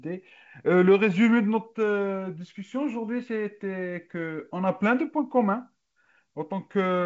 Euh, le résumé de notre euh, discussion aujourd'hui, c'était que on a plein de points communs. En tant que,